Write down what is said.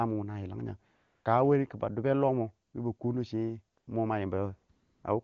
dam wɪ na yɪlangshang ka nɛ wɛ kʊ ba dʊbɛ lɔ mɔ be ba kɔɔn dʊ shɪ mɔ ma yɪmbɔ a wɪ